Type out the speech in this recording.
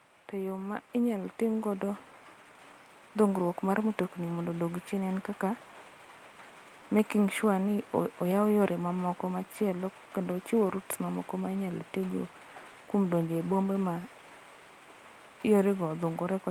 to yoo ma inyal tiek go dhugruok mar mtokni mondo odog chien en kaka making sure ni oyao yore mamoko machielo kendo chiwo routes minyalo tii go kuom donje bombe ma yore go odhugore